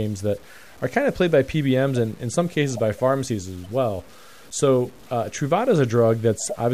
games that are kind of played by PBMs and in some cases by pharmacies as well. So, uh, Truvada is a drug that's obviously